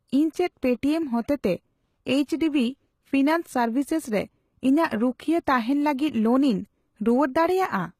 ᱤᱧ ᱪᱮᱫ ᱯᱮᱴᱤᱮᱢ ᱦᱚᱛᱮᱛᱮ ᱮᱭᱤᱪᱰᱤᱵᱤ ᱯᱷᱤᱱᱟᱱᱥ ᱥᱮᱨᱵᱷᱤᱥᱮᱥ ᱨᱮ ᱤᱧᱟᱜ ᱨᱩᱠᱷᱣᱟᱹ ᱛᱟᱦᱮᱸᱱ ᱞᱟᱹᱜᱤᱛ ᱞᱳᱱ ᱤᱧ ᱨᱩᱣᱟᱹᱲ ᱫᱟᱲᱮᱭᱟᱜᱼᱟ ?